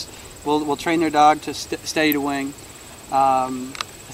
will, will train their dog to st steady to wing. Um, it's